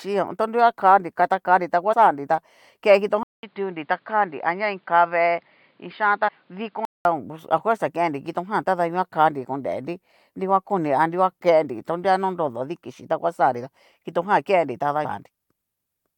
chí to nguan kanri katakanri tavaxanrita ke kitojan chitunri ta kanri aña inka vee iin xhántá dikon tá pus afuerza kenri kitojan tada nguan kanri konrenri ni nguan koni a nunguan kenri to noguan nonrodo dikichí ta nguaxanri tá kitojan kennri tada xanri.